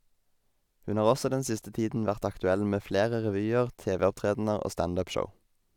Hun har også den siste tiden vært aktuell med flere revyer, tv-opptredener og stand up-show.